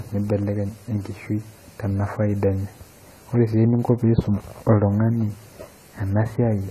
pee ibelekeny enkishui tena faida enye, ore sii eningo pee isum oltung'ani ena siai